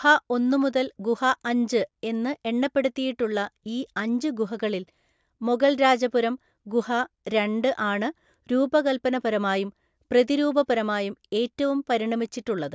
ഒന്ന് മുതൽ ഗുഹ അഞ്ച് എന്ന് എണ്ണപ്പെടുത്തിയിട്ടുള്ള ഈ അഞ്ച് ഗുഹകളിൽ മൊഗൽരാജപുരം ഗുഹ രണ്ട് ആണ് രൂപകൽപ്പനപരമായും പ്രതിരൂപപരമായും ഏറ്റവും പരിണമിച്ചിട്ടുള്ളത്.